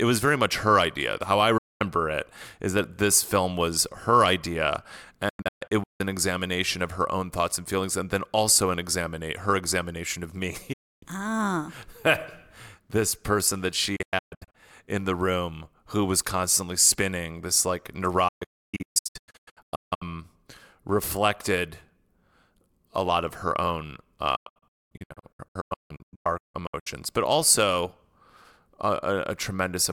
was very much her idea. How I remember it is that this film was her idea and that it was an examination of her own thoughts and feelings and then also an examine her examination of me. Ah. this person that she had in the room who was constantly spinning this like neurotic beast um, reflected a lot of her own uh, you know her own dark emotions but also a, a, tremendous